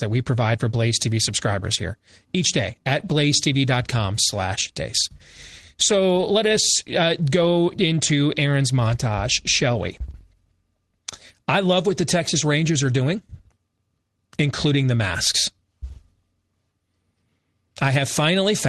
that we provide for Blaze TV subscribers here each day at blazetv.com slash deace. So let us uh, go into Aaron's montage, shall we? I love what the Texas Rangers are doing, including the masks. I have finally